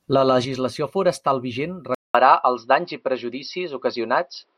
La legislació forestal vigent regularà els danys i perjuís ocasionats